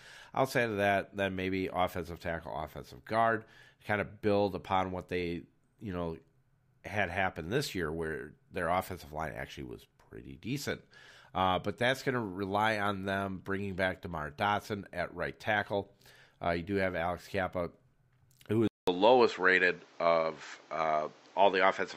Outside of that, then maybe offensive tackle, offensive guard, kind of build upon what they, you know, had happened this year, where their offensive line actually was pretty decent. Uh, but that's going to rely on them bringing back DeMar Dotson at right tackle. Uh, you do have Alex Cappa who is the lowest rated of uh, all the offensive